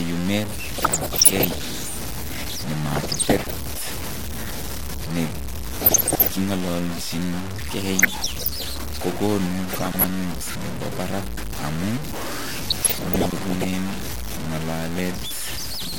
Kayumetabken nemakitet nekingalalchinken kokonu kamanut nebo barak amun, nyorunen ngalalet